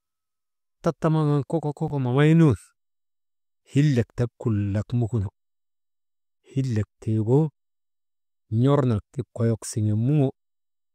mattamaŋan koko koko mamaynun hillek tek kulak mukuno, hillek tiigu n̰ornak ti koyek siŋen muŋo